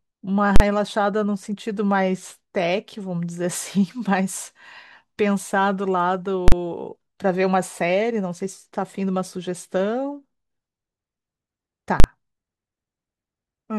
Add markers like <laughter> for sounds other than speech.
uma relaxada num sentido mais tech, vamos dizer assim, <laughs> mais pensar do lado para ver uma série, não sei se tu tá afim de uma sugestão. Tá.